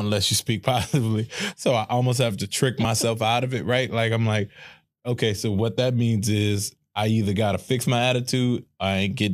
unless you speak positively. So I almost have to trick myself out of it, right? Like I'm like, okay, so what that means is I either gotta fix my attitude, I ain't getting